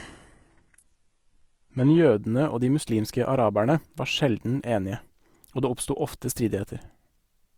Men jødene og de muslimske araberne var sjelden enige, og det oppsto ofte stridigheter.